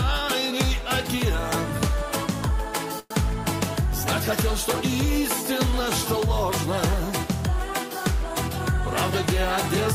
бескрайний океан Знать хотел, что истинно, что ложно Правда, где, а где